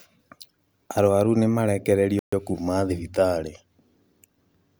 arũaru nĩ marekererio kuuma thibitarĩ.